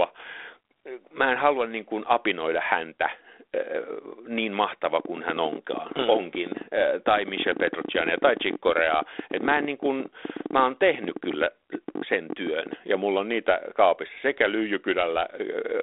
mä en halua niin kuin apinoida häntä – Äh, niin mahtava kuin hän onkaan, mm. onkin, äh, tai Michel Petrucciania tai Chick Corea. Et mä, en niin kuin, mä oon tehnyt kyllä sen työn ja mulla on niitä kaapissa sekä lyijykynällä äh,